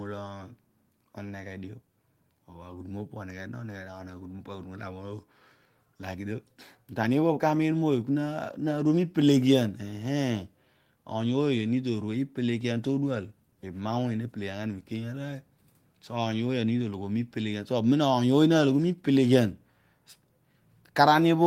olo oneghe dio aghudum opo bho oneghe dio monoghe but ani obhobh ki nara miipeleghian ah ooy onid oru ipeleghian aami